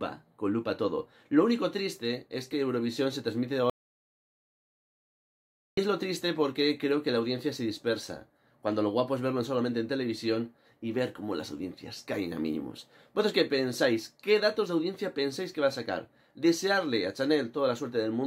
lupa, con lupa todo. Lo único triste es que Eurovisión se transmite ahora es lo triste porque creo que la audiencia se dispersa cuando lo guapo es verlo solamente en televisión y ver cómo las audiencias caen a mínimos. ¿Vosotros qué pensáis? ¿Qué datos de audiencia pensáis que va a sacar? ¿Desearle a Chanel toda la suerte del